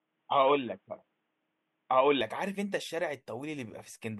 هقول لك بقى هقول لك عارف انت الشارع الطويل اللي بيبقى في اسكندريه